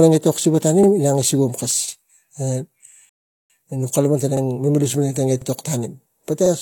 pana etok siva ina ngasik vuam e naga kalapang pana pisigi kana etok tanim. Pata